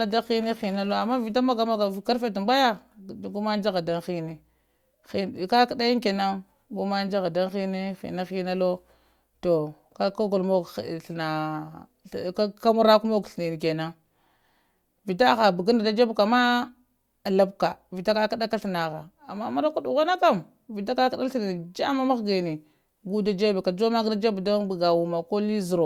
da hini hinahang ama vita mamaga karfe tambaya gumayan jaha dan hini kakaɗayan kenan gumayan jaha dan hini, hinahina lowo toh ka gumug thana ka marakuwa mugowo thinini kenan vita ha bugun da da jeɓɓka ma laɓɓka vita kakaɗaka thanaha ama marakuwa duhuma kam vita thinini jama mahgini gu da jeɓɓe ka juwa makka da jeɓɓe dan bagga wumma koh li zarawo